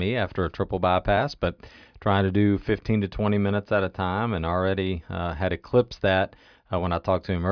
me after a triple bypass, but trying to do 15 to 20 minutes at a time and already uh, had eclipsed that uh, when I talked to him